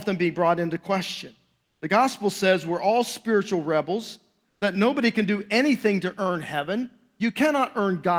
be brought into question. The gospel says we're all spiritual rebels, that nobody can do anything to earn heaven. You cannot earn